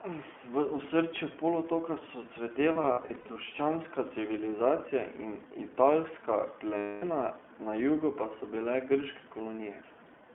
V osrčju polotoka so cvetela etruščanska civilizacija in italska plemena, na jugu pa so bile grške kolonije.